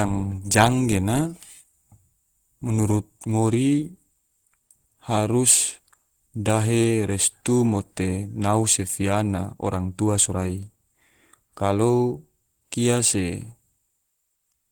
yang jang gena, menurut ngori harus dahe restu mote nau se faya na orang tua sorai, kalu kia se